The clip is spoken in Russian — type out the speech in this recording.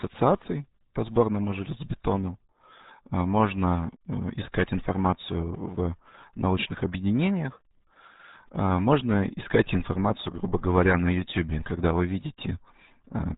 ассоциаций по сборному железобетону. А, можно э, искать информацию в научных объединениях. А, можно искать информацию, грубо говоря, на YouTube, когда вы видите, а,